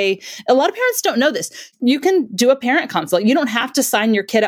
a lot of parents don't know this. You can do a parent consult. You don't have to sign your kid